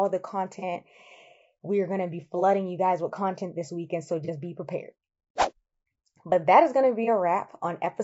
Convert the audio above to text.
the content. We are going to be flooding you guys with content this weekend. So just be prepared. But that is going to be a wrap on